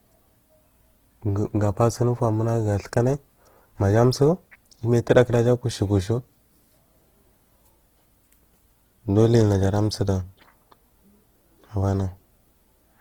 ga pasuna fa muna jug a tuka nai maja uj imi dudu akara kush kush dule naja ara tosu dam abana